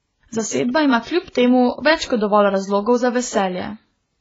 Zasedba ima kljub temu več kot dovolj razlogov za veselje.